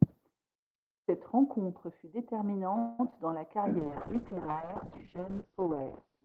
Cette rencontre fut déterminante dans la carrière littéraire du jeune poète.